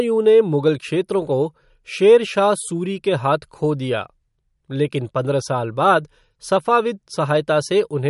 ने मुगल क्षेत्रों को शेर शाह सूरी के हाथ खो दिया, लेकिन पंद्रह साल बाद सफ़ाविद सहायता से उन्हें